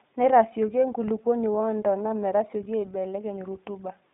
Neitasioki enkulukuoni woontona metasioki aibelekeny rutubaa.